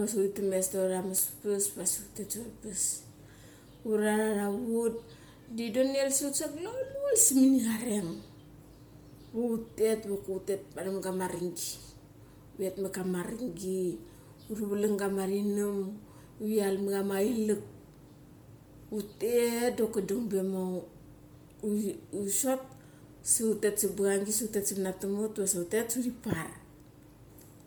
sa uri themes tha ura mesmes da uri pes. Ura tha ra ut da taronel sa ut sa glaul sa minin areng. Va utet vatet mat kama aringi, varam ga ma aringi. Uri vlang ga ma arinam, uri lalma ka ma ilak, utet sa bangangi sa utet diva manatam ut, va sa utet da uri par.